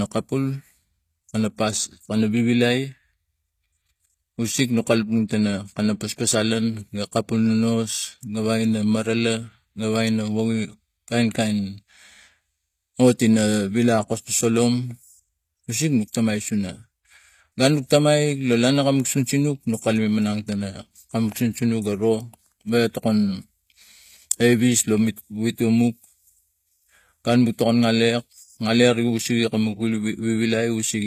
sinsinuk aro we tokon aiwes lo mit witlo mot kam ri tokon gnare gare kulu sege vivilai isege